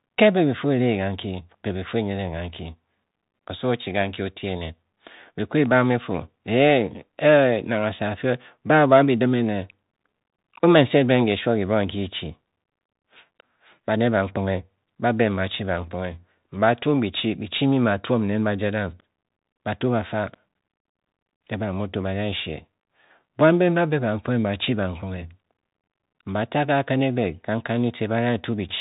Ke be bi fii ri ganko byi fii bi nyiding kanki oso-ochi kanki ote ene bi kwu bi bam bi fu e e e y e-e nang asa a fii oba abang be dim ene nung mme nsed ben ke-eshuo kibonghe nki ki-chi baned bankponghe ba-be mbe ba chi bankponghe ba-tyung bichi, bichi mbi ba a-tuom nen ba jadang batyu ba fa ke ba a mutu ba dang e-shee bhan mben ba-be bankponghe mbe ba-chi bankponghe ba tca ke akan ebe kangkang ditce ba dang he e-tyu bichi